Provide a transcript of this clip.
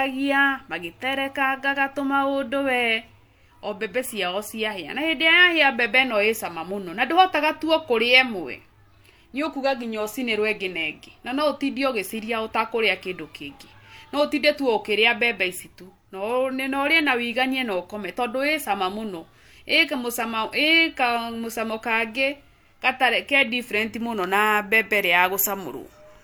magĩterekangaga tũ maũndũ we, o mbembe ciao cia hĩa. Na hĩndĩ ĩrĩa ya hĩa mbembe ino ĩ cama mũno, na ndũhotaga tũ o kũrĩa ĩmwe, nĩ ũkuga nginya ũcinarwo ĩngĩ na ĩngĩ, na no ũtinde ũgĩciria ũtekũrĩa kĩndũ kĩngĩ. No ũtinde tu ũkĩrĩa mbembe ici tu, na ũrĩe na wĩiganie no ũkome. Tondũ ĩ cama mũno, ĩ kamũcama, ĩ kamũcamo kangĩ gatarĩ, ke different mũno na mbembe ĩrĩa ya gũcamũrwo.